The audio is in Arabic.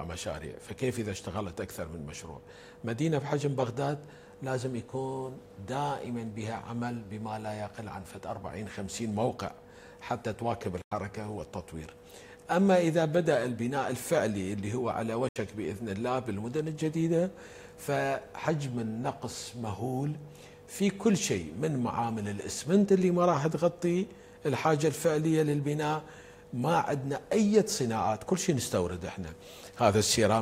مشاريع فكيف إذا اشتغلت أكثر من مشروع مدينة بحجم بغداد لازم يكون دائما بها عمل بما لا يقل عن فت 40-50 موقع حتى تواكب الحركة والتطوير أما إذا بدأ البناء الفعلي اللي هو على وشك بإذن الله بالمدن الجديدة فحجم النقص مهول في كل شيء من معامل الإسمنت اللي ما راح تغطي الحاجة الفعلية للبناء ما عندنا أي صناعات كل شيء نستورد احنا هذا السيراميك